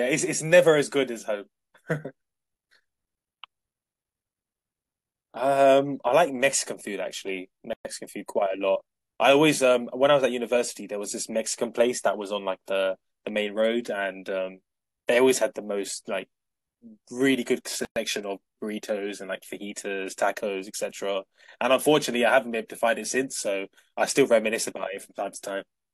it's it's never as good as home. Um, I like Mexican food actually. Mexican food quite a lot. I always um when I was at university, there was this Mexican place that was on like the the main road, and um they always had the most like really good selection of burritos and like fajitas, tacos, etc. And unfortunately, I haven't been able to find it since, so I still reminisce about it from time to time.